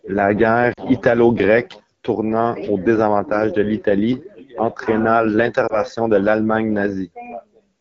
La guerre italo-grecque, tournant au désavantage de l'Italie, entraîna l'intervention de l'Allemagne nazie.